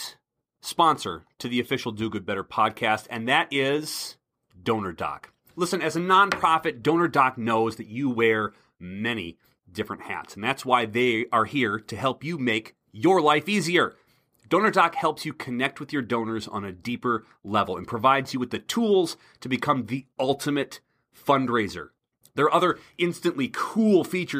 sponsor to the official Do Good Better podcast, and that is DonorDock. Listen, as a nonprofit, DonorDock knows that you wear many different hats, and that's why they are here to help you make your life easier. DonorDock helps you connect with your donors on a deeper level and provides you with the tools to become the ultimate fundraiser. There are other instantly cool features